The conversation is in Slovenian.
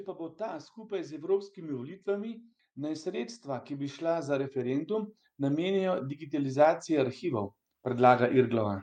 pa bo ta skupaj z evropskimi volitvami, naj sredstva, ki bi šla za referendum, namenijo digitalizaciji arhivov, predlaga Irglova.